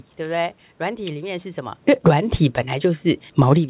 对不对？软体里面是什么？因为软体本来就是毛利比